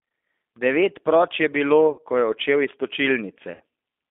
Devet proč je bilo, ko je odšel iz točilnice.